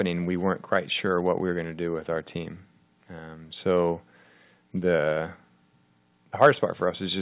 we weren't quite sure what we were going to do with our team. Um, so the the hardest part for us is